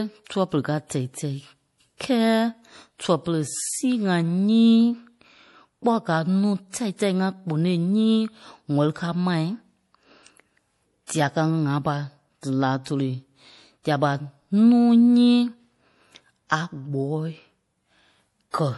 tûa pere káa tɛ̂i tɛi, Kɛ́ɛ tua pere sii ŋai nyíi kpɔ́ gáa núu tɛ̂i tɛi ŋa kponôi nyíi ŋ̀wɛli káa mai, dîa ká ŋí ŋâa pâ dí láa tólii. Dîa ɓa núu nyíi a gbɔ́ɔi kɛ̀